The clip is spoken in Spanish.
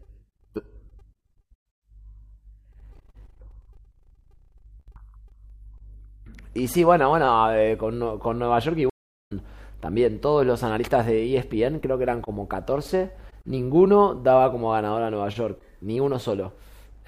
Y sí, bueno, bueno, eh, con, Nu- con Nueva York y también, todos los analistas de ESPN, creo que eran como catorce ninguno daba como ganador a Nueva York, ni uno solo.